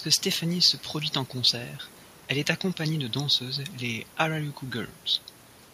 Stefani se produit en concert, elle est accompagnée de danseuses, les Harajuku Girls.